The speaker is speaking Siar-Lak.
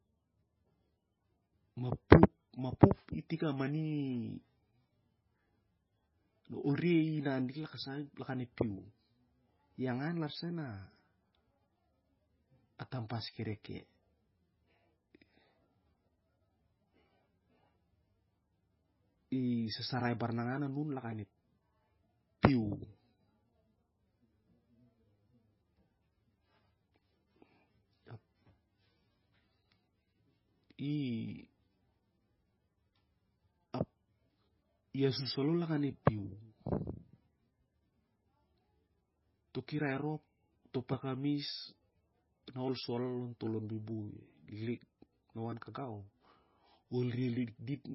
mapup mapup itik a mani nai inan lik. Ep tampas kereke, isasarai baran nangan anun lakan ep piu. Ap i i asus saloh lakan ep piu. Toh kirai rop, toh iah kamis na ol sol long buibui liklik na ol lan kagai, ol reh lik dit